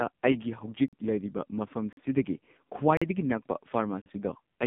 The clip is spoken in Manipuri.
ꯑꯩꯒꯤ ꯍꯧꯖꯤꯛ ꯂꯩꯔꯤꯕ ꯃꯐꯝꯁꯤꯗꯒꯤ ꯈ꯭ꯋꯥꯏꯗꯒꯤ ꯅꯛꯄ ꯐꯥꯔꯃꯥꯁꯤꯗꯣ